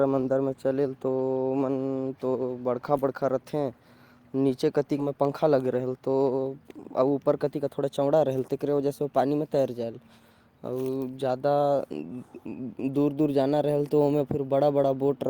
बनावट। जैसे होथे ओकर वजह से ओ पानी म चलथे। ओकर नीचे म पंखा लगे होथे उपर से चौड़ा होथे। जेकर अंदर इंजन भी लगे